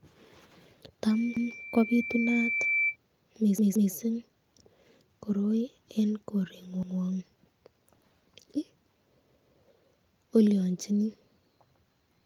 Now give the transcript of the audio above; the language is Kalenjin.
Tam kobitunat mising koroi eng korengwang?? Olyonchini?